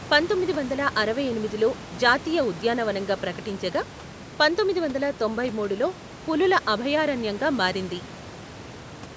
పంతొమ్మిది వందల అరవై ఎనిమిదిలో జాతీయ ఉద్యానవనంగా ప్రకటించగా, పంతొమ్మిది వందల తొంభై మూడులో పులుల అభయారణ్యంగా మారింది.